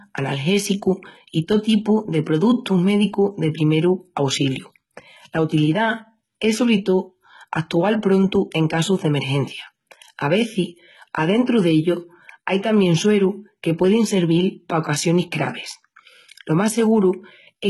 analgésicus i to tipu de produtus médicus de primerus aussilius. La utilidá es sobri to atual prontu en cassus d´emergencias. A vezis, adentru d´ellus ai tamién suerus que puedin servil pa ocasionis cravis. Lo más seguru es